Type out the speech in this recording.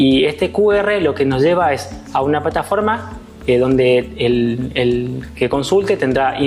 y este QR lo que nos lleva es a una plataforma donde el, que consulte tendrá